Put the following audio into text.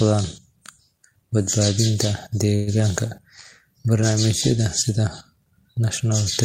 noqdaan badbaadinta deegaanka. Barnaamijyada sida National